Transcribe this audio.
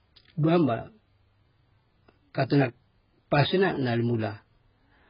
uam baka tena pasina na lam u la.